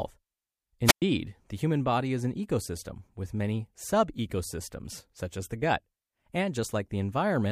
health. Indeed, the human body is an ecosystem with many sub ecosystems, such as the gut. And just like the environment,